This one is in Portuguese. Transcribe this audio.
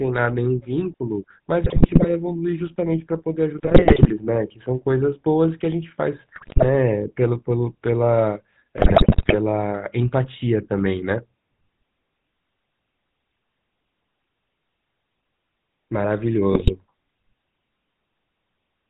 tem nada, nenhum vínculo mas a gente vai evoluir justamente para poder ajudar eles, né? Que são coisas boas que a gente faz, né? Pelo, pelo, pela, é, pela empatia também, né? Maravilhoso.